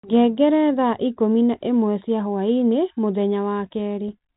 ngengere thaa ikũmi na ĩmwe cia hwaini mũthenya wa kerĩ